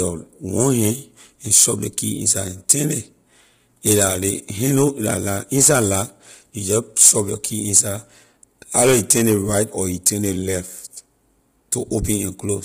your one hand and shove ley key inside and turn it a la ley handle la la inside lack you jeh shove your key inside either you turn it right or you turn it left to open and close.